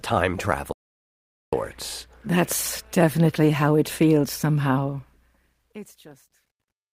time traveler sorts. That's definitely how it feels somehow. It's just